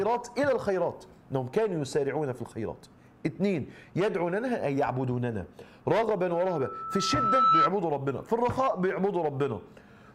الخيرات إلى الخيرات إنهم كانوا يسارعون في الخيرات اثنين يدعوننا لنا أي يعبدوننا رغبا ورهبا في الشدة بيعبدوا ربنا في الرخاء بيعبدوا ربنا